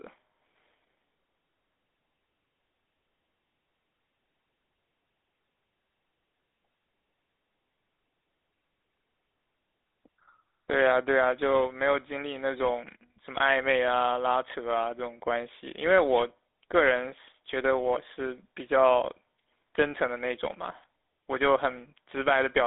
对呀，对呀，就没有经历那种什么暧昧啊、拉扯啊这种关系，因为我个人是觉得我是比较真诚的那种嘛，我就很直白的表